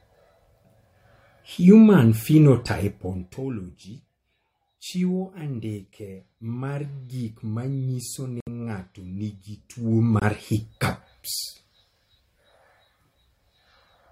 Human Phenotype Ontology chiwo andike mar gik ma nyiso ni ng'ato nigi tuwo mar hiccups.